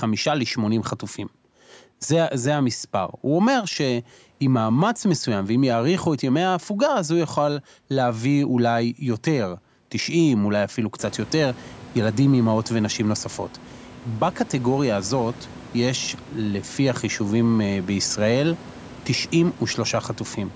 ל-80 חטופים. זה, זה המספר. הוא אומר שעם מאמץ מסוים, ואם יאריכו את ימי ההפוגה, אז הוא יוכל להביא אולי יותר, 90, אולי אפילו קצת יותר, ילדים, אימהות ונשים נוספות. בקטגוריה הזאת, יש, לפי החישובים אה, בישראל, 93 חטופים.